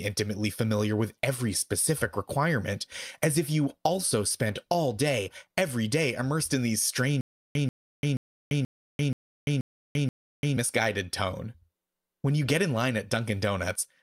intimately familiar with every specific requirement, as if you also spent all day, every day, immersed in these strange misguided tone. When you get in line at Dunkin' Donuts,